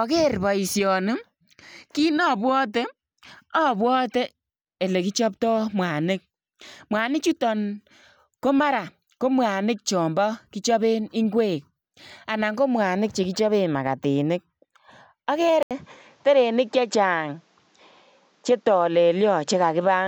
Ndaker boisioni ii kiit ne abwate abwate ele kipchaptai mwanig mwanig chutoon, ko mwanig chambo chaang kichapeen ngweek anan ko mwanig che kichapeen makatinik agere terenik che chaang che talelian che kakipangan